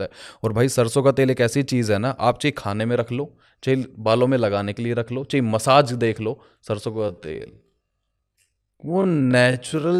है और भाई सरसों का तेल एक ऐसी चीज़ है ना आप चाहिए खाने में रख लो चाहे बालों में लगाने के लिए रख लो चाहे मसाज देख लो सरसों का तेल वो नेचुरल